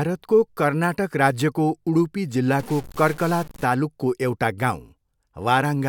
भारतको कर्नाटक राज्यको उडुपी जिल्लाको कर्कला तालुकको एउटा गाउँ वाराङ्गा